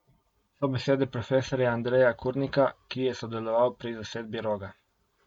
So besede profesorja Andreja Kurnika, ki je sodeloval pri zasedbi Roga.